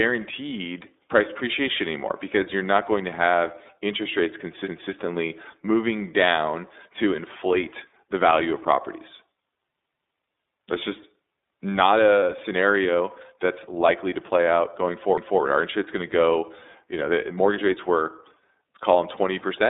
guaranteed price appreciation anymore because you're not going to have interest rates consistently moving down to inflate the value of properties. That's just not a scenario that's likely to play out going forward. Our interest rate's going to go, you know, the mortgage rates were, let's call them 20%